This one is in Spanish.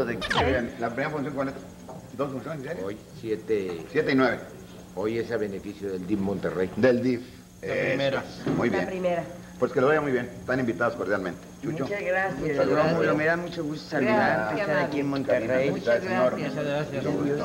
de. la primera función con es? ¿Dos funciones? Hoy siete. Siete y nueve. Hoy es a beneficio del DIF Monterrey. Del DIF. La primera. Muy bien. La primera. Pues que lo vaya muy bien. Están invitados cordialmente. Muchas gracias. Muchas Me da mucho gusto a estar aquí en Monterrey. Muchas gracias. Muchas gracias. Muchas gracias.